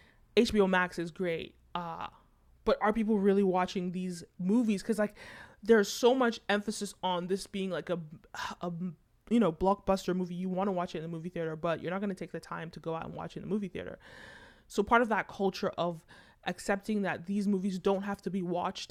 HBO Max is great. Uh but are people really watching these movies cuz like there's so much emphasis on this being like a a you know blockbuster movie you want to watch it in the movie theater but you're not going to take the time to go out and watch it in the movie theater so part of that culture of accepting that these movies don't have to be watched